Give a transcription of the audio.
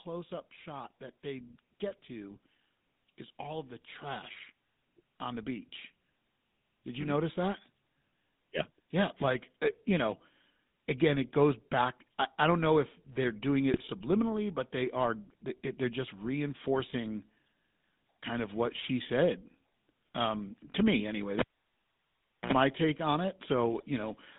close up shot that they get to is all of the trash on the beach. Did you mm-hmm. notice that? Yeah. Yeah. Like, uh, you know, again, it goes back. I, I don't know if they're doing it subliminally, but they are, they're just reinforcing kind of what she said um, to me, anyway. my take on it. So you know,